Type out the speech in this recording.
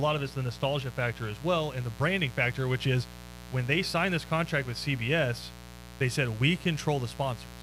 lot of it's the nostalgia factor as well and the branding factor, which is when they signed this contract with CBS, they said we control the sponsors.